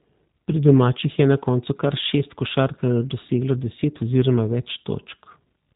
Pri domačih je na koncu kar šest košarkarjev doseglo deset oziroma več točk.